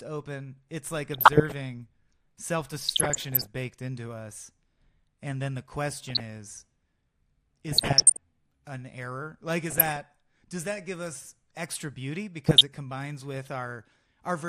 open. It's like observing self destruction is baked into us. And then the question is is that an error? Like, is that, does that give us extra beauty because it combines with our our